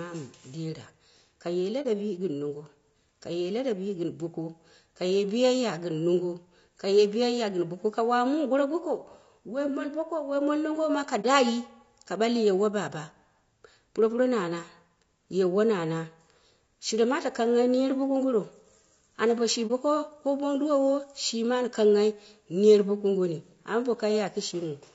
Mamu dera kaye ladabi gɨn nonggo, ka ye ladabi gɨn nongo, ka ye biyayya gɨn boko, ka mu gono goko, woi mol bokou wai mol nongou, ka dayi ka ɓalli yauwa baba, puropun nana, yauwa nana shirema aa kang neri, bo gong oro anya bo shi boko kobong duwowo shima an kang ner bogong goni, amma bo woi kai ya kishimiu,